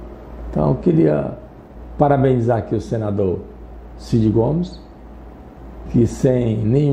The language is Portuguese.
Então eu queria parabenizar aqui o senador Cid Gomes, que sem